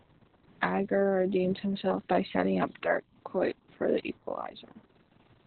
Agger redeemed himself by setting up Dirk Kuyt for the equaliser.